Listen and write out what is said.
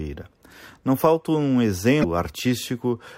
Não faltam exemplos artístico